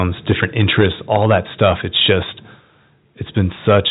different interests, all that stuff. It's just, it's been such a